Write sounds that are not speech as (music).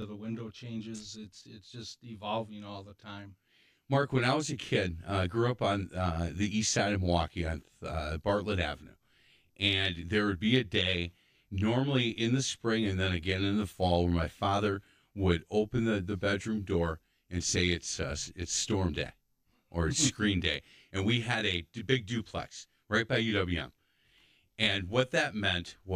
of the window changes. It's it's just evolving all the time. Mark, when I was a kid, uh, grew up on uh, the east side of Milwaukee on uh, Bartlett Avenue, and there would be a day, normally in the spring and then again in the fall, where my father would open the, the bedroom door and say it's uh, it's storm day or it's (laughs) screen day, and we had a big duplex right by UWM. And what that meant